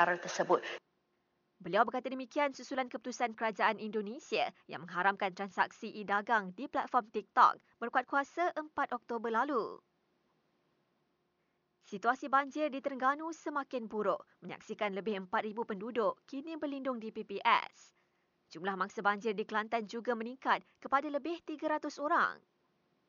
tersebut. Beliau berkata demikian susulan keputusan kerajaan Indonesia yang mengharamkan transaksi e-dagang di platform TikTok berkuat kuasa 4 Oktober lalu. Situasi banjir di Terengganu semakin buruk menyaksikan lebih 4,000 penduduk kini berlindung di PPS. Jumlah mangsa banjir di Kelantan juga meningkat kepada lebih 300 orang.